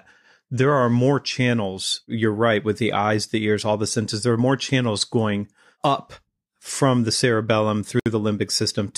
there are more channels, you're right, with the eyes, the ears, all the senses, there are more channels going up from the cerebellum through the limbic system